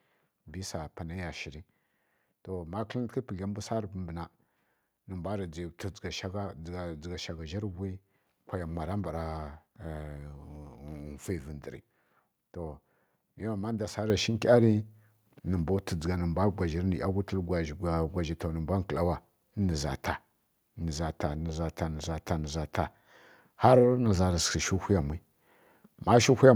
tǝghi ma kǝlǝntǝghǝ pǝgla mbwu sarǝ mbǝ na nǝmbwa rǝ dzai twu dzǝgha shagha zha rǝghui wa yamwa ra mbara mfwivǝ ndǝri to mi wa manda sara shi nkyari nǝmbwa twu dzǝgha nǝ mbwa gwazhǝri nǝ ˈyaghu twulǝ gwazhg wazh gwazhi nǝ za ta nǝ za ta nǝ za ta nǝ za ta nǝ za ta, har nǝza sǝghǝ shu whu yamwi ma shu whu